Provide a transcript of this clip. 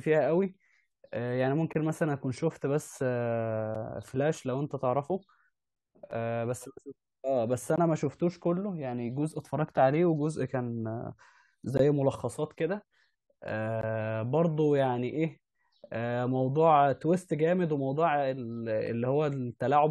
فيها قوي آه يعني ممكن مثلا اكون شفت بس آه فلاش لو انت تعرفه آه بس اه بس انا ما شفتوش كله يعني جزء اتفرجت عليه وجزء كان آه، زي ملخصات كده آه برضو يعني ايه آه موضوع تويست جامد وموضوع ال- اللي هو التلاعب